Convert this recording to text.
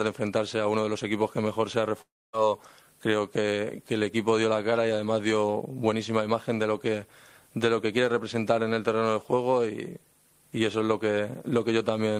de enfrentarse a uno de los equipos que mejor se ha reforzado. Creo que, que, el equipo dio la cara y además dio buenísima imagen de lo que, de lo que quiere representar en el terreno de juego y, y eso es lo que, lo que yo también